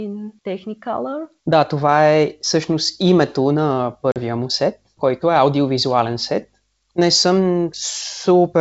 in Technicolor. Да, това е всъщност името на първия му сет, който е аудиовизуален сет. Не съм супер